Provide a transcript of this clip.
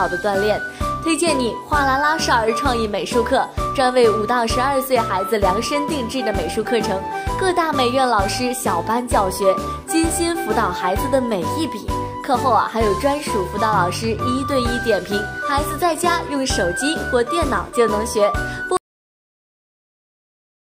的锻炼。推荐你画啦啦少儿创意美术课，专为五到十二岁孩子量身定制的美术课程，各大美院老师小班教学，精心辅导孩子的每一笔。课后啊还有专属辅导老师一对一点评，孩子在家用手机或电脑就能学。不